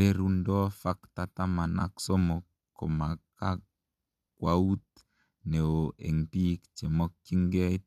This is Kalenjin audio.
Rerundoo Factor taman ak somok komakakwaut neoo eng piik chemokyin gei